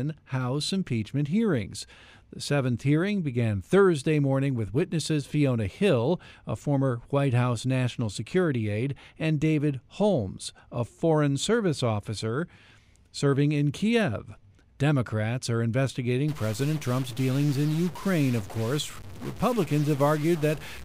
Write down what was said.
House impeachment hearings. The seventh hearing began Thursday morning with witnesses Fiona Hill, a former White House national security aide, and David Holmes, a Foreign Service officer serving in Kiev. Democrats are investigating President Trump's dealings in Ukraine, of course, Republicans have argued that